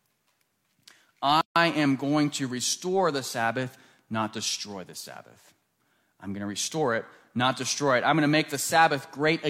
I am going to restore the Sabbath, not destroy the Sabbath. I'm going to restore it, not destroy it. I'm going to make the Sabbath great